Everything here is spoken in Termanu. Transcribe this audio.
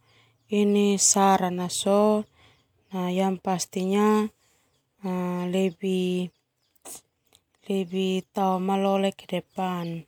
saran na sona yang pastinya lebih lebih tao malole lo kedepan.